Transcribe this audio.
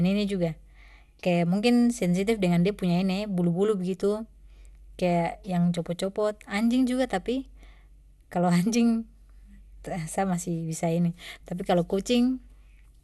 ini juga, kaya mungkin sensitif dengan dia punya ini e, bulu-bulu begitu, kaya yang copot-copot. Anjing juga tapi kalo anjing sa masih bisa ini, tapi kalo kucing.